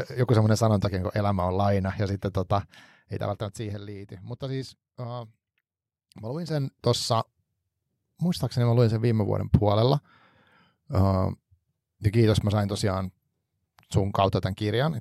joku semmoinen sanontakin, kun elämä on laina, ja sitten tota, ei tämä välttämättä siihen liity. Mutta siis uh, mä luin sen tuossa, muistaakseni mä luin sen viime vuoden puolella, uh, ja kiitos, mä sain tosiaan sun kautta tämän kirjan, että